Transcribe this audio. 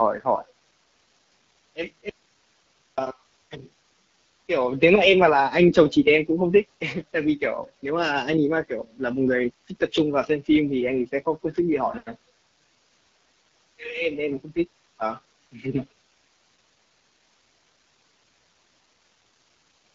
hỏi hỏi em em và kiểu nếu mà em mà là anh chồng chị thì em cũng không thích tại vì kiểu nếu mà anh ấy mà kiểu là một người thích tập trung vào xem phim thì anh ấy sẽ không không thích gì hỏi đâu Nên em em không thích à.